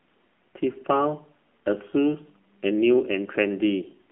Tefal Asus and New and Trendy